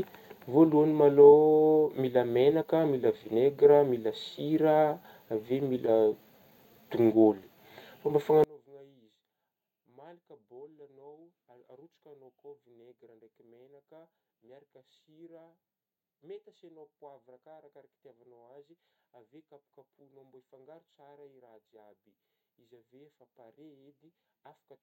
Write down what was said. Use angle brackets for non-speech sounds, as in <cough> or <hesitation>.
voalohagny ma lô mila megnaka mila vinegra mila sira avy eo mila <hesitation> dongolo, fômba fanagnaovagna izy malaka bôligna anao a-arotsakagnao ko vinegra ndraiky megnaka miaraka sira, mety asignao poivra ka arakaraka itivanagnao azy avy eo kapokapoigna mbo ifangaro tsara i-raha jiaby ,izy avy eo efa pare edy afaka